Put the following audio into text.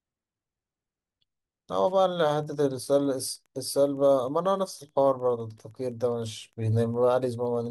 هو بقى اللي حتة السل... الس- السلبة ما أنا نفس الحوار برضه التفكير ده مش بينام بقى عادي ما